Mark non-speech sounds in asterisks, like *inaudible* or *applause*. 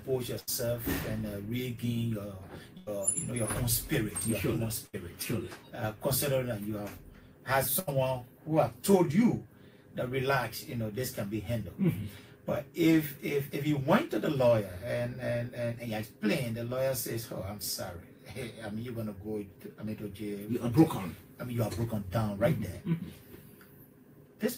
compose yourself and uh, regain your your you know your own spirit, your Surely. own spirit. Surely. Uh, considering that you have had someone who have told you that relax, you know, this can be handled. Mm -hmm. But if if if you went to the lawyer and and and, and you explained, the lawyer says, "Oh, I'm sorry. Hey, *laughs* I mean, you're gonna go. To, I mean, to jail. You are broken. I mean, you are broken down right mm -hmm. there." Mm -hmm. This